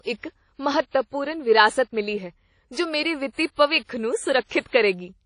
ਇੱਕ ਮਹੱਤਵਪੂਰਨ ਵਿਰਾਸਤ ਮਿਲੀ ਹੈ ਜੋ ਮੇਰੇ ਵਿੱਤੀ ਭਵਿੱਖ ਨੂੰ ਸੁਰੱਖਿਅਤ ਕਰੇਗੀ।